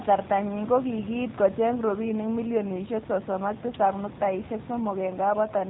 kasarta nyi kokiit kocheng robinik milionishek sosom ak tisab nuktaishek somok eng kabatishet.